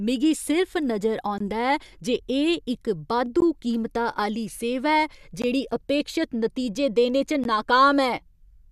मिगी सिर्फ नजर औंदा ऐ जे एह् इक बाद्धू कीमता आह्‌ली सेवा ऐ जेह्ड़ी अपेक्षत नतीजे देने च नाकाम ऐ।